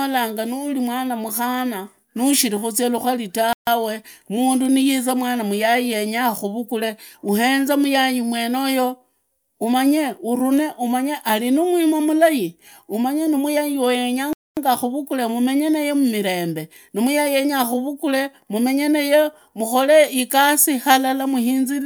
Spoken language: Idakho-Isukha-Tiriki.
mwana mukhana nushiri kuzia lukuri tawe, mundu niiza mundu muyai yenya ahuruhule, uhenze muyai mwenoyo umange arinimima mirai, umanye wenyenga akuvugule mumenye naye mumirembe, ni